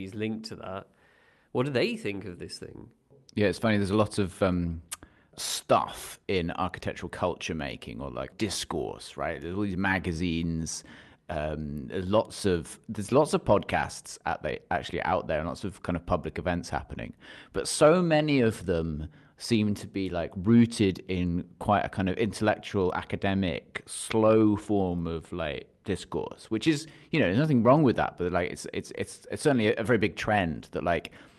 is linked to that. What do they think of this thing? Yeah, it's funny. There's a lot of um stuff in architectural culture making or like discourse, right? There's all these magazines um, lots of there's lots of podcasts actually out there, and lots of kind of public events happening. But so many of them seem to be like rooted in quite a kind of intellectual, academic, slow form of like discourse, which is you know there's nothing wrong with that, but like it's it's it's, it's certainly a very big trend that like